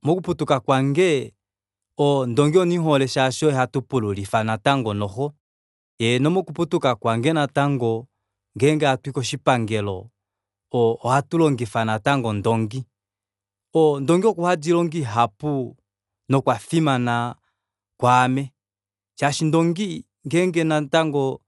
mokuputuka kwange oo ndongi ondimuhole shaashi oye hatu pululifa natango noxo eenomo kuputuka kwange natango ngeenge hatui koshipangelo ohatu longifa natango ndongi oo ndongi okuyandi oilonga ihapu nokwafimana kwaame shashi ndoongi nande ngeenge natango